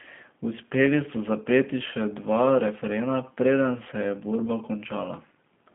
Uspeli so zapeti še dva refrena, preden se je borba končala.